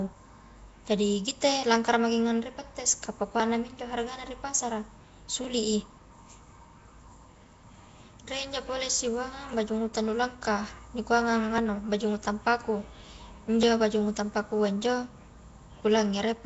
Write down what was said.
jadi kitte langkara maki nganrei pettes kah pakuanami injo hargana ri pasara suli i, rie injo pole sibuangang baju nu tanu langka nikuangang anu baju mutang paku, injo baju mutang pakua injo kulangere